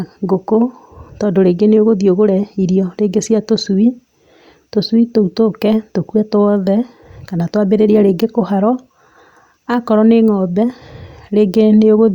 ngũkũ, tondũ rĩngĩ nĩ ũgũthiĩ ũgũre irio rĩngĩ cia tũcui, tũcui tũu tũke tũkue tũothe kana twambĩrĩrie rĩngĩ kũharwo. Akorwo nĩ g'ombe, rĩngĩ nĩ ũgũthiĩ